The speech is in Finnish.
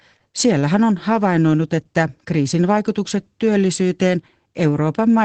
Siellä hän on havainnoinut, että kriisin vaikutukset työllisyyteen Euroopan